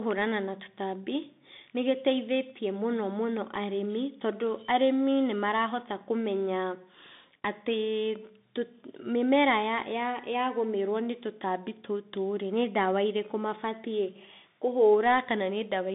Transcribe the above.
kũhũrana na tũtambi nĩ gĩteithĩtie mũno mũno arĩmi tondũ arĩmi nĩ marahota kũmenya atĩ mĩmera yagũmĩrwo nĩ tũtambi tũtũ rĩ, nĩ ndawa irĩkũ mabatiĩ kũhũra kana nĩ ndawa